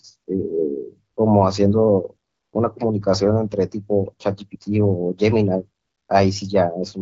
eh, como haciendo una comunicación entre tipo ChatGPT o Gemini, ahí sí ya es